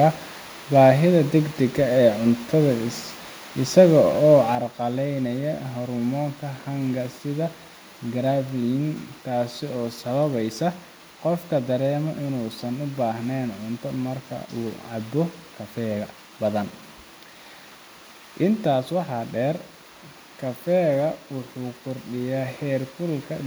baahida degdegga ah ee cuntada isagoo carqaladeynaya hormoonka hunger-ka sida ghrelin taasoo sababaysa in qofka dareemo inuusan u baahnayn cunto marka uu cabbo kafeega badan intaa waxaa dheer kafeega wuxuu kordhiyaa heerka